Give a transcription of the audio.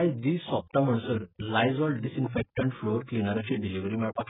आयज दीस सोंपताम्हणसर लायझॉल डिसइन्फॅक्टण्ट फ्लोर क्लीनराची डिलिव्हरी मेळपाक